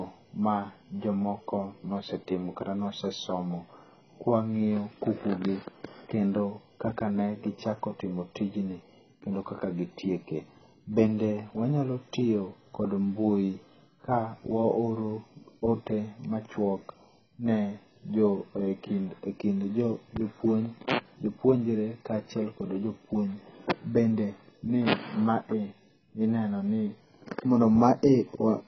ma jomoko nosetimo kata nosesomo kwa wang'iyo kuku gi kendo kaka negichako timo tujni kendo kaka gitieke. Bende wanyalo tiyo kod mbui ka waoro ote machuok ne jo ekind jopuonjre ka achiel kod jopuonj. Bende ne ma e ineno ni mondo ma e